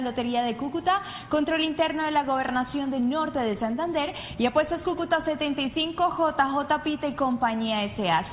Lotería de Cúcuta, Control Interno de la Gobernación del Norte de Santander y Apuestas Cúcuta 75, JJ Pita y Compañía SA.